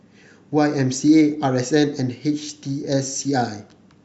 Y M C A R S N and H T S C I